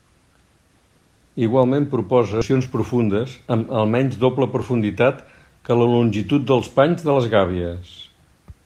Igualment proposa ubicacions profundes amb almenys doble profunditat que la longitud dels panys de les gàbies.